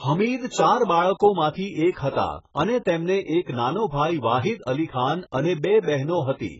હમીદ ચાર બાળકોમાંથી એક હતા અને તેમને એક નાનો ભાઈ વાહિદ અલી ખાન અને બે બહેનો હતી.